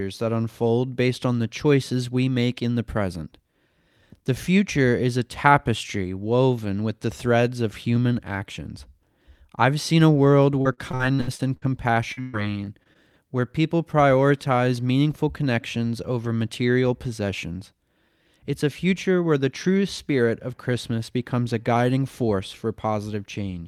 that unfold based on the choices we make in the present. The future is a tapestry woven with the threads of human actions. I've seen a world where kindness and compassion reign, where people prioritize meaningful connections over material possessions. It's a future where the true spirit of Christmas becomes a guiding force for positive change.